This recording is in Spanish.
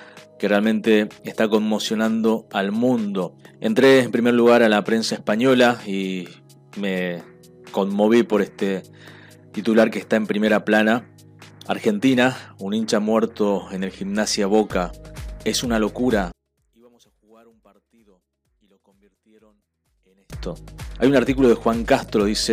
que realmente está conmocionando al mundo. Entré en primer lugar a la prensa española y me conmoví por este titular que está en primera plana. Argentina, un hincha muerto en el gimnasia Boca. Es una locura, íbamos a jugar un partido y lo convirtieron en esto. Hay un artículo de Juan Castro, dice,